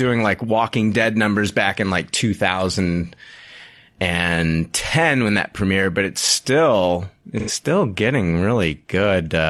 doing like Walking Dead numbers back in like 2000 and 10 when that premiered, but it's still it's still getting really good uh,